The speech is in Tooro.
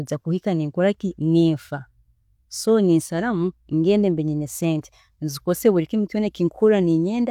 nibujya kuhika ninkoraki, ninfwa, so ninsalaho ngende nyiheyo sente nzikozese buri kimu kyoona ekinkuba ninyenda